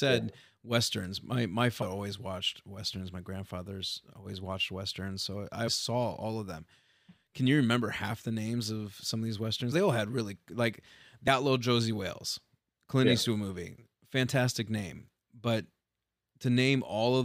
said yeah. westerns. My my father always watched westerns. My grandfather's always watched westerns, so I saw all of them. Can you remember half the names of some of these westerns? they all had really like the Outlaw Josey Wales, Clint yeah. Eastwood movie, fantastic name, but to name all of